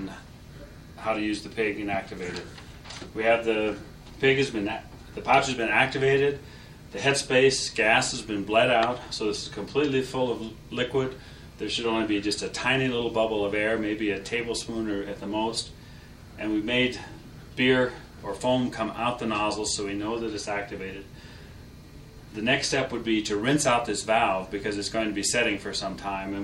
how to use the pig and activate it. We have the pig has been, the pouch has been activated, the headspace gas has been bled out, so this is completely full of liquid. There should only be just a tiny little bubble of air, maybe a tablespoon or at the most. And we made beer or foam come out the nozzle so we know that it's activated the next step would be to rinse out this valve because it's going to be setting for some time and